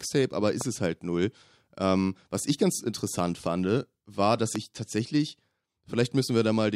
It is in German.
Mixtape, aber ist es halt null. Ähm, was ich ganz interessant fand, war, dass ich tatsächlich, vielleicht müssen wir da mal